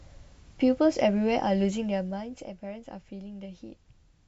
pupils everywhere are losing their minds and parents are feeling the heat